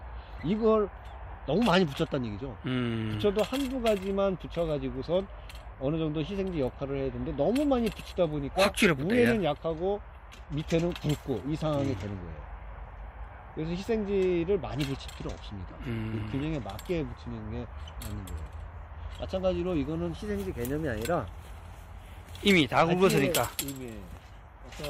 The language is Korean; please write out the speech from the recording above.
이걸 너무 많이 붙였다는 얘기죠 음. 붙여도 한두 가지만 붙여가지고선 어느 정도 희생지 역할을 해야 되는데 너무 많이 붙이다 보니까 확실히 위에는 약하고 밑에는 굵고 이 상황이 음. 되는 거예요 그래서 희생지를 많이 붙일 필요 없습니다. 음. 균형에 맞게 붙이는 게 맞는 거예요. 마찬가지로 이거는 희생지 개념이 아니라 이미 다 굽었으니까. 이미 어떤